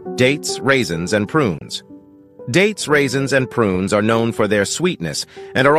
Dates, raisins, and prunes. Dates, raisins, and prunes are known for their sweetness and are